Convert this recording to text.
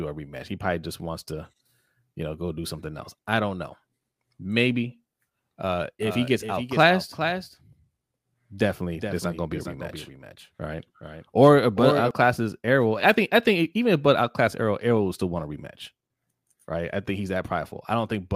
do a rematch. He probably just wants to, you know, go do something else. I don't know. Maybe uh, if he gets outclassed, definitely there's not going to be a rematch, right? Or Bud outclasses Errol. I think I think even if Bud outclass Errol, Errol will still want a rematch, right? I think he's that prideful. I don't think